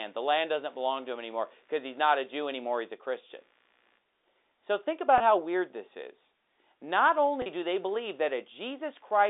The land doesn't belong to him anymore because he's not a Jew anymore, he's a Christian. So think about how weird this is. Not only do they believe that a Jesus Christ